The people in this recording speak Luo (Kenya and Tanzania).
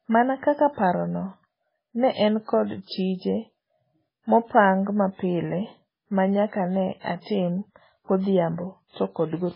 Mana kaka parono, ne an kod tije mopang mapile manyaka ne atim godhiambo to kod